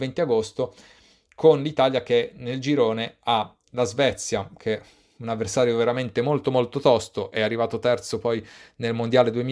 20 agosto con l'Italia che nel girone ha la Svezia che è un avversario veramente molto molto tosto è arrivato terzo poi nel mondiale